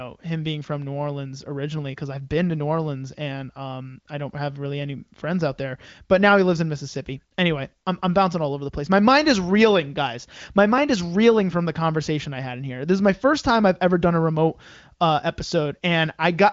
know, him being from New Orleans originally because I've been to New Orleans and um, I don't have really any friends out there. But now he lives in Mississippi. Anyway, I'm, I'm bouncing all over the place. My mind is reeling, guys. My mind is reeling from the conversation I had in here. This is my first time I've ever done a remote uh, episode. And I got,